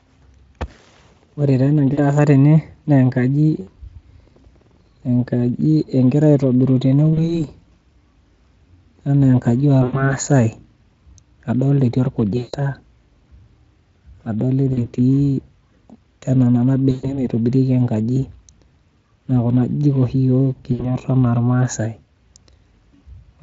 Ore taa enegira aasa tene, nenkaji enkaji egirai aitobiru tenwoi, enaa enkaji ormaasai. Adolta etii orkujita, adolita etii tena nena naitobirieki enkaji, na kuna ajijik oshi yiok kinyor enaa irmaasai.